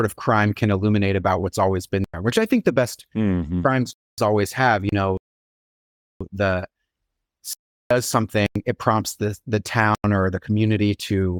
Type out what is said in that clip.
of crime can illuminate about what's always been there, which I think the best mm-hmm. crime stories always have, you know, the someone does something, it prompts the the town or the community to